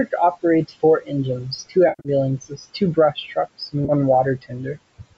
operates four engines, two ambulances, two brush trucks, and one water tender.